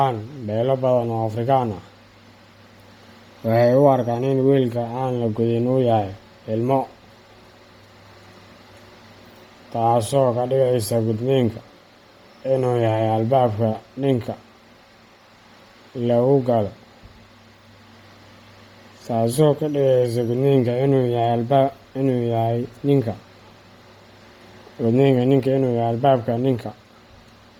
beelo badan oo Afrikaan ah waxay u arkaan in wiilka aan la gudin uu yahay ilmo , taasoo ka dhigeysa gudniinku in uu yahay albaabka ninka.